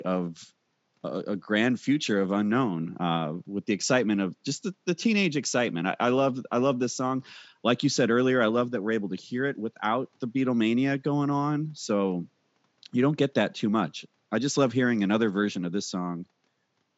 of a, grand future of unknown uh, with the excitement of just the, the teenage excitement. I, I, love I love this song. Like you said earlier, I love that we're able to hear it without the Beatlemania going on. So you don't get that too much. I just love hearing another version of this song.